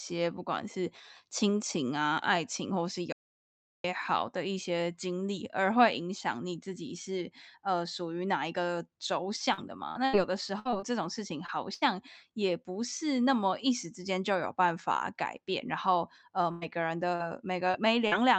些，不管是亲情啊、爱情或是友也好的一些经历，而会影响你自己是呃属于哪一个轴向的嘛。那有的时候这种事情好像也不是那么一时之间就有办法改变。然后呃，每个人的每个每两两